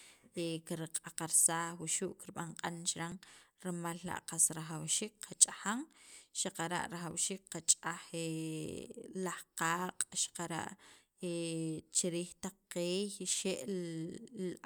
karq'aqarsaj wuxu' kirb'an q'an chiran rimal la' qas rajawxiik qach'ajan xaqara' rajawxiik qach'aj laj qaaq' xaqara' chi riij taq qeey chixe' li